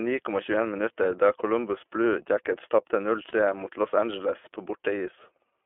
9.21 minutter da Columbus Blue Jackets tapte 0-3 mot Los Angeles på borteis.